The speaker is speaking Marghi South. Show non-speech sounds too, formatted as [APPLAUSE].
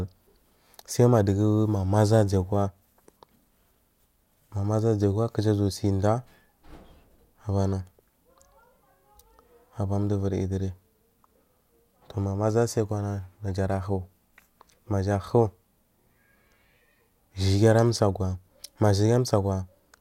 sai madugu maza azu akwa maza azowo akwa gaja guja uzuwa si da abana [NOISE] abandu uviryi duri toma maza asi akwana na ja ara hu maja ahu shigi ara so akwa mu shigi asu akwa